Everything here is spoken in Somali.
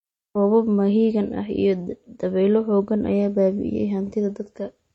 Roobab mahiigaan ah iyo dabaylo xooggan ayaa baabi’iyay hantidii dadka.